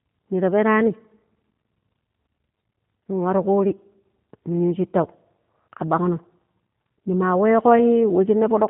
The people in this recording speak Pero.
Nira perani nin waro kuuri nin yu shittau ka ɓaanno ni ma weeko we shina fooɗon